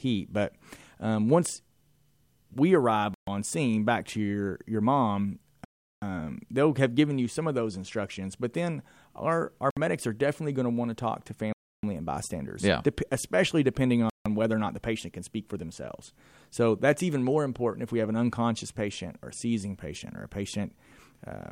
heat. But um, once we arrive on scene, back to your, your mom, um, they'll have given you some of those instructions, but then our, our medics are definitely going to want to talk to family and bystanders, yeah. especially depending on whether or not the patient can speak for themselves. So that's even more important if we have an unconscious patient or a seizing patient or a patient um,